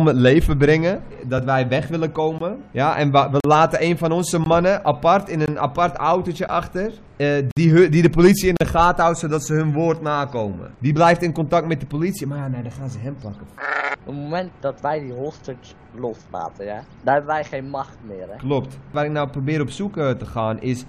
het leven brengen, dat wij weg willen komen. Ja, en we laten een van onze mannen apart in een apart autootje achter. Eh, die, die, de politie in de gaten houdt zodat ze hun woord nakomen. Die blijft in contact met de politie, maar ja, nee, dan gaan ze hem pakken. Op het moment dat wij die hostage loslaten, ja, daar hebben wij geen macht meer. Hè? Klopt. Waar ik nou probeer op zoek eh, te gaan is